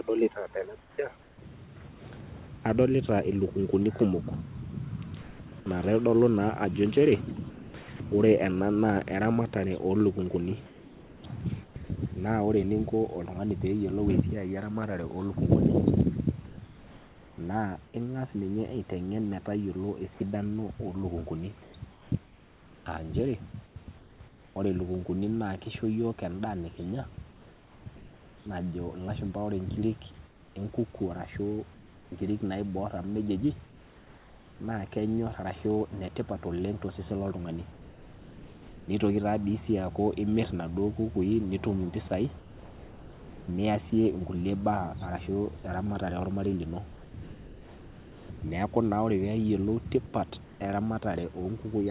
nadolita tena pisha, adolita ilukunguni kumok, naitodolu naa nchere, ore ena naa eramatare oo ilukunguni. Naa ore eninko oltung'ani pee eyiolou eramatare oo ilukunguni, naa ing'as ninye aiteng'en ninye matayiolo esidano o ilukunguni, a nchere ore ilukunguni naa keisho iyiok endaa nekinya, najo ilashumba ore inkirik e elukungu ashu inkiri naiboor amu neija eji, naa kenyor ashu ene tipat oleng' tosesen loltung'ani. Neitoki sii duo aaku imir inaduo kukui nitum impisai, niasie inkulie baa ashu eramatare olmarei lino, neaku naa ore pee eyiolou tipat eramatare oo ilukunguni